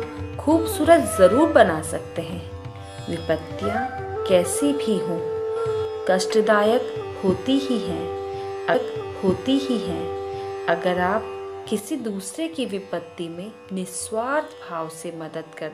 खूबसूरत ज़रूर बना सकते हैं विपत्तियाँ कैसी भी हों कष्टदायक होती ही हैं अगर आप किसी दूसरे की विपत्ति में निस्वार्थ भाव से मदद करते